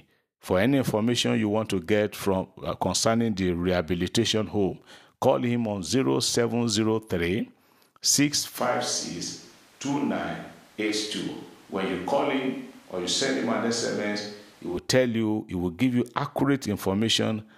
For any information you want to get from uh, concerning the rehabilitation home, call him on 0703 656 2982. When you call him or you send him an SMS, he will tell you, he will give you accurate information